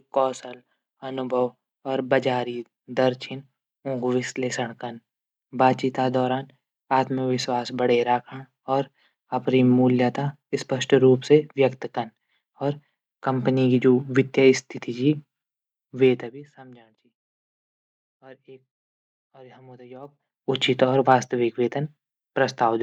कौशल अनुभव बजार दर छन। ऊंक विश्लेषण कन बातचीत दौरान आत्मविश्वास बणै रखण और अपडी मूल्यता स्पष्ट रूप से व्यक्त कन। कम्पनी जू वित्तीय स्थिति च वेथे भी समझण च और अपड उचित और वास्तविक वेतन पस्ताव